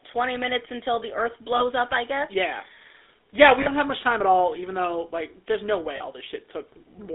20 minutes until the earth blows up i guess yeah yeah we don't have much time at all even though like there's no way all this shit took more